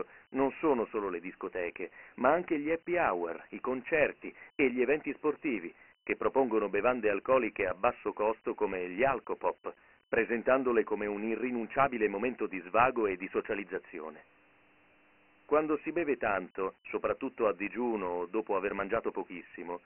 non sono solo le discoteche, ma anche gli happy hour, i concerti e gli eventi sportivi, che propongono bevande alcoliche a basso costo come gli alcopop, presentandole come un irrinunciabile momento di svago e di socializzazione. Quando si beve tanto, soprattutto a digiuno o dopo aver mangiato pochissimo,